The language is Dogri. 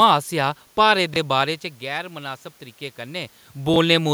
आसेआ भारत दे बारे च गैर-मनासब तरीके कन्नै बोलने